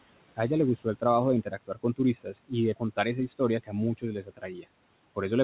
A ella le gustó el trabajo de interactuar con turistas y de contar esa historia que a muchos les atraía. Por eso le